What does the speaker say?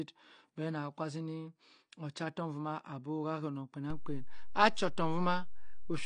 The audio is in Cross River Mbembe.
beh nah ka zini ochatok duma abowa onong kpienangkpien a chotok duma oshini